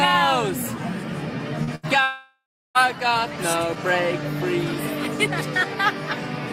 knows. God I got no break free.